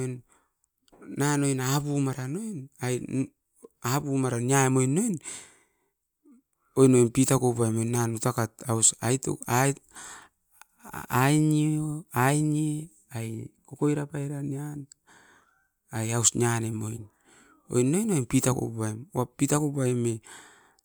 oin nan era apuiran na oin nianem o kokoiranian